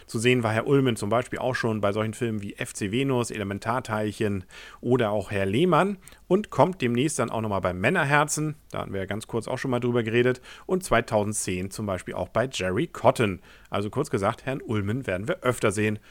Zu sehen war Herr Ullmann zum Beispiel auch schon bei solchen Filmen wie FC Venus, Elementarteilchen oder auch Herr Lehmann und kommt demnächst dann auch nochmal bei Männerherzen. Da hatten wir ja ganz kurz auch schon mal drüber geredet. Und 2010 zum Beispiel auch bei Jerry Cotton. Also kurz gesagt, Herrn Ulmen werden wir öfter sehen